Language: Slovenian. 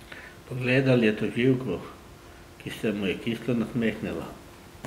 Pogledal je tožilko, ki se mu je kislo nasmehnila.